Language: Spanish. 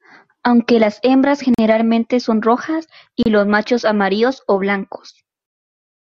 Aunque las hembras generalmente son rojas y los machos amarillos o blancos.